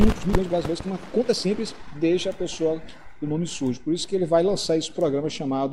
muitos milhões de brasileiros que uma conta simples deixa a pessoa o nome sujo. Por isso que ele vai lançar esse programa chamado